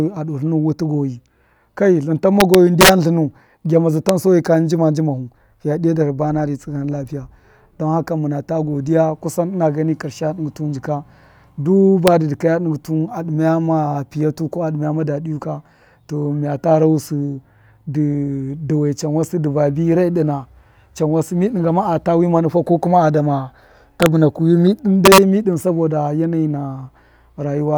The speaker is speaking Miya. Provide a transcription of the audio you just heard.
ya doo tlṫnu wṫtṫ goyi kai tan manan goyi ndyam tlṫnu, gyamaza tan so yika nji ma nji mahu fiya dya darhṫ ban a de tsṫgana plapiya adama wanka muna ta dṫmana godiya kusan karsheya dṫngṫ tuwṫn jika du badṫ dikaya dṫngṫ tṫwṫna dṫmaya pṫyatu ko a dṫma ma dadiyu ka to miya ta rawu sṫ dṫdawe chanwasṫ dṫ vaya bṫ dawe chanwasṫ dṫ vaya bṫ radyadyana chanwasṫ mi dṫnga ma a dama wi manufau ko adama tabṫ nakṫ wṫyu, mi dṫn dai saboda yanayi na rayuwa